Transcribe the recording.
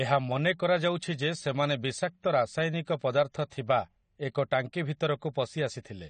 ଏହା ମନେକରାଯାଉଛି ଯେ ସେମାନେ ବିଷାକ୍ତ ରାସାୟନିକ ପଦାର୍ଥ ଥିବା ଏକ ଟାଙ୍କିଭିତରକୁ ପଶିଆସିଥିଲେ ।